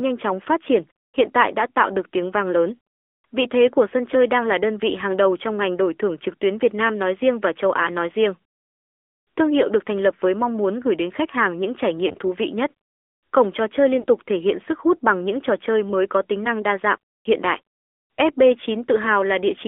nhanh chóng phát triển, hiện tại đã tạo được tiếng vang lớn. Vị thế của sân chơi đang là đơn vị hàng đầu trong ngành đổi thưởng trực tuyến Việt Nam nói riêng và châu Á nói riêng. Thương hiệu được thành lập với mong muốn gửi đến khách hàng những trải nghiệm thú vị nhất. Cổng trò chơi liên tục thể hiện sức hút bằng những trò chơi mới có tính năng đa dạng, hiện đại. FB9 tự hào là địa chỉ